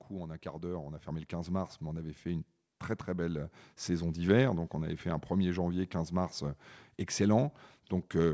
coup en un quart d'heure, on a fermé le 15 mars, mais on avait fait une très très belle euh, saison d'hiver. Donc on avait fait un 1er janvier, 15 mars, euh, excellent. Donc